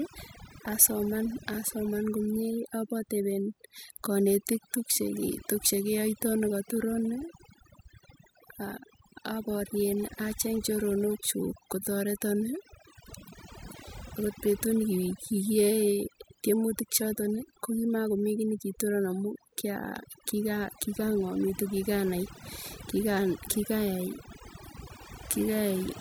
asoman asoman komie, apatepen kanetik tukcheki tukchekiaytoi nekaturoni. Aparien acheng choronok chuuk kotoretoni akot petuu nikikiyae tiemutik chotoki kokii makomii, kiiy nikituran amuu kiaa kigaa kigaa ng'omitu, kikaanai kikaayai. Kigayai